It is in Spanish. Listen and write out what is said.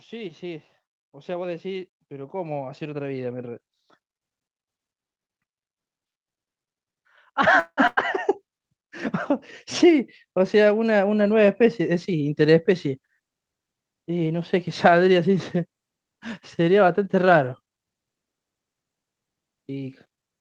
Sí, sí. O sea, vos decís, pero ¿cómo hacer otra vida? Me re- Sí, o sea, una, una nueva especie, eh, sí, interespecie. Y no sé qué saldría así, sería bastante raro. Y